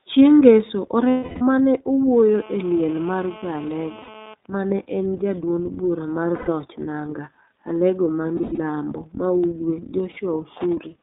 Chieng� ngeso, Orengo ma ne owuoyo e liel mar ja-Alego ma ne en ja duond bura mar loch nanga Alego ma milambo ma ugwe, Joshua Osuri